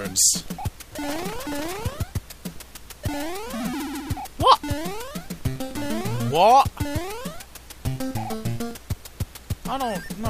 turds. What? What? I don't.